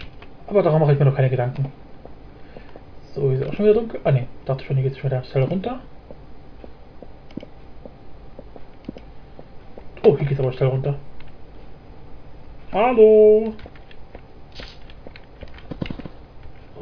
Aber darum mache ich mir noch keine Gedanken. So, hier ist auch schon wieder dunkel. Ah ne, dachte schon, hier geht es wieder schnell runter. Oh, hier geht es aber schnell runter. Hallo!